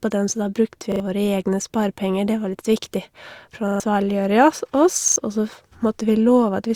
på den, så da brukte vi av våre egne sparepenger, det var litt viktig for å ansvarliggjøre jås oss og så f måtte vi love at vi